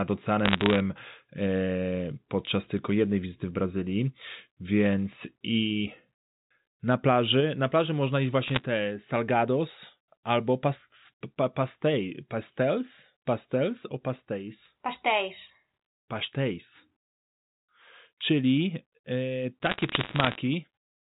oceanem byłem podczas tylko jednej wizyty w Brazylii, więc i na plaży, na plaży można jeść właśnie te salgados, albo past, pa, pastej, pastels, pastels o Czyli e, takie przysmaki.